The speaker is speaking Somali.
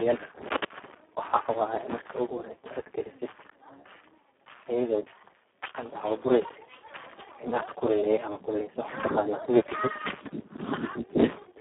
na waxaa waye marka ogu horeyso aad karisid ayada oo qandac oo bureyso in aad kululeyso waxa aad utaqaano in aad ku ridid